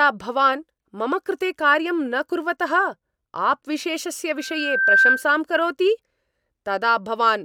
भवान् मम कृते कार्यं न कुर्वतः आप् विशेषस्य विषये प्रशंसां करोति तदा भवान्